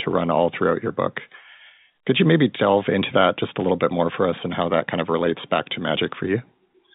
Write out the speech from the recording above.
run all throughout your book. Could you maybe delve into that just a little bit more for us and how that kind of relates back to magic for you?